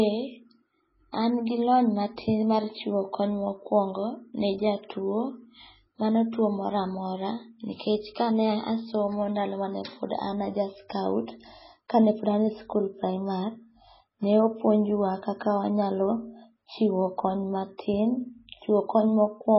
Ee, an gi lony matin mar chiwo kony mokuongo ne jatuo, mano tuo mora mora nikech kane asomo ndalo ma pod en an ja scout ka ne pod ane skul prayimar, ne opuonjwa kaka wanyalo chiwo kony matin, chiwo kony mokuongo'